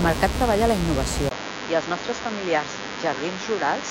mercat treballa la innovació i els nostres familiars jardins rurals